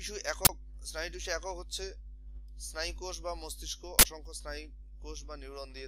tissue একক স্নায়ু tissue একক হচ্ছে স্নায়ু কোষ বা মস্তিষ্ক অসংখ্য স্নায়ু কোষ বা নিউরন দিয়ে